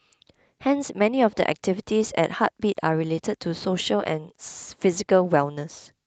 hence many of the activities at heartbeat are related to social and physical wellness